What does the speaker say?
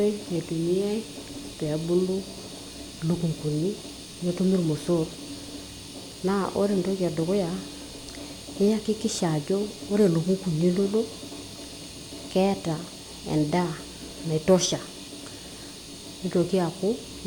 naitumiai peebulu ilukunguni netumi ilomosorr naa ore entoki edukuya, iyakikisha ajo ore ilukunguni inonok keeta endaa naitosha, neitoki aaku